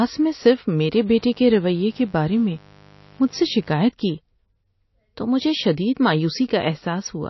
میں صرف میرے بیٹے کے رویے کے بارے میں مجھ سے شکایت کی تو مجھے شدید مایوسی کا احساس ہوا۔